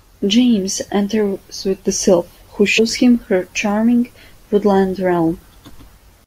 James enters with the sylph who shows him her charming, woodland realm.